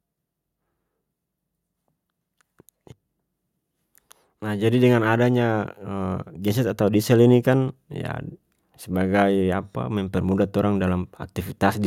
nah jadi dengan adanya genset atau disel ini kan yah sbagai apa mempermudah torang dalam aktifitas di